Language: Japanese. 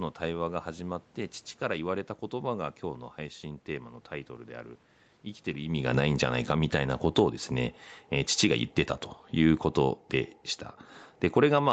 の対話が始まって、父から言われた言葉が今日の配信テーマのタイトルである、生きてる意味がないんじゃないかみたいなことをですね、えー、父が言ってたということでした。で、これがまあ